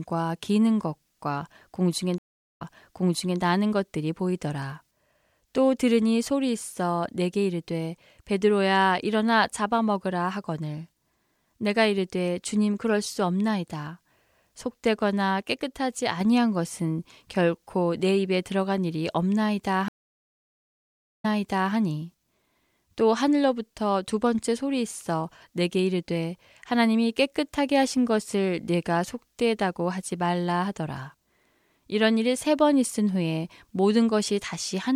기는 것과 공중에 나는 것들이 보이더라. 또 들으니 소리 있어 내게 이르되 베드로야 일어나 잡아먹으라 하거늘. 내가 이르되 주님 그럴 수 없나이다. 속되거나 깨끗하지 아니한 것은 결코 내 입에 들어간 일이 없나이다 하니 또 하늘로부터 두 번째 소리 있어 내게 이르되 하나님이 깨끗하게 하신 것을 내가 속되다고 하지 말라 하더라. 이런 일이 세 번 있은 후에 모든 것이 다시